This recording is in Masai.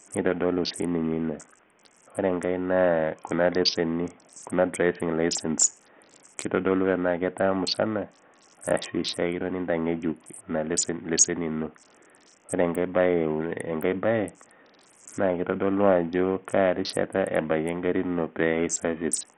neitodolu sininye Ina. Ore enkai naa Kuna leseni Kuna driving license keitodolu tanaa ketaa musana ashu neishaakino nitang'ejuk Ina leseni ino . Ore enkai bae naa keitodolu ajo Kaa rishata ebayie engari ino pee eyai service